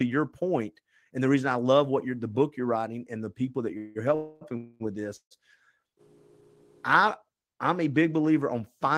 your point and the reason I love what you're the book you're writing and the people that you're helping with this, I I'm a big believer on